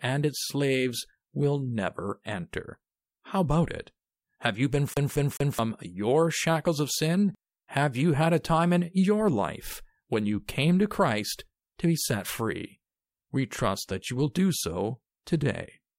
and its slaves will never enter. How about it? Have you been from your shackles of sin? Have you had a time in your life when you came to Christ to be set free? We trust that you will do so today.